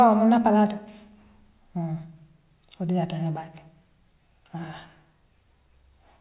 duuraŋoo woololemu na palaati, woo diyaata ňee baake haa.